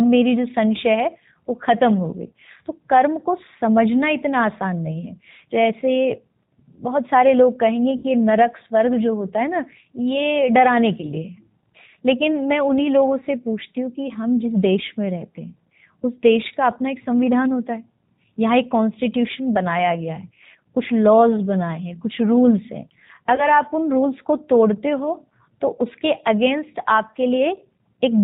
अब मेरी जो संशय है वो ख़त्म हो गई तो कर्म को समझना इतना आसान नहीं है जैसे बहुत सारे लोग कहेंगे कि ये नरक स्वर्ग जो होता है ना ये डराने लिए है लेकिन मैं उन्हीं लोगों से पूछती हूँ कि हम जिस देश में रहते हैं उस देश का अपना एक संविधान होता है यहाँ एक कॉन्स्टिट्यूशन बनाया गया है कुछ लॉज बनाए हैं कुछ रूल्स हैं अगर आप उन रूल्स को तोड़ते हो तो उसके अगेंस्ट आपके लिए एक